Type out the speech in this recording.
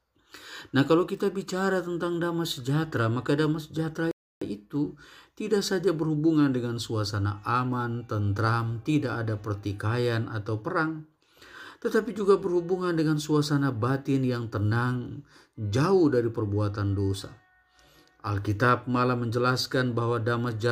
Nah, kalau kita bicara tentang damai sejahtera, maka damai sejahtera itu tidak saja berhubungan dengan suasana aman, tentram, tidak ada pertikaian atau perang, tetapi juga berhubungan dengan suasana batin yang tenang, jauh dari perbuatan dosa. Alkitab malah menjelaskan bahwa damai